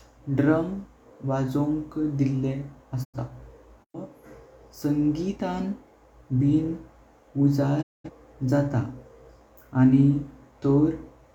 drum वाजोंक दिले असता जो संगीतां बिन उजिर जात आनी तोर